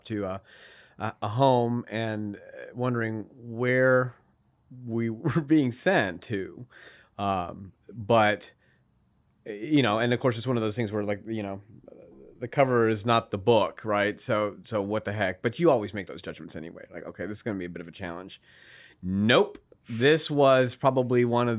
to a, a home and uh, wondering where we were being sent to. Um, but you know, and of course, it's one of those things where, like, you know, the cover is not the book, right? So so what the heck? But you always make those judgments anyway. Like, okay, this is going to be a bit of a challenge. Nope. This was probably one of